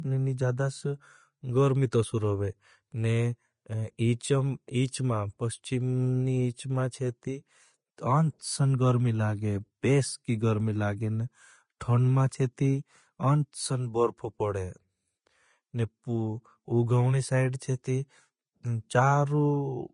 ने निजादास गर्मी तो सुरोबे। इच मा पस्चिमनी इच मा चेती अंसन गर्मी लागे। फेस की गर्मी लागे। थुन मा चेती अंसन बर्फ पड़े। उगवणी साइड चेती चारू